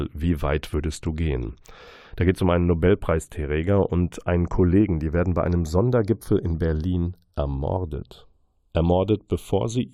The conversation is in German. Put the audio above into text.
Wie weit würdest du gehen? Da geht es um einen Nobelpreisträger und einen Kollegen, die werden bei einem Sondergipfel in Berlin ermordet ermordet, bevor sie